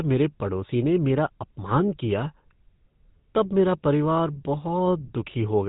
मेरे पड़ोसी ने मेरा अपमान किया तब मेरा परिवार बहुत दुखी हो